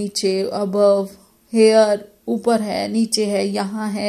नीचे above hair ऊपर है नीचे है यहाँ है